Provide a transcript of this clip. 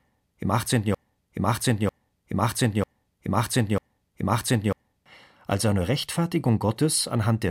Im 18. Jahrhundert also eine Rechtfertigung Gottes anhand der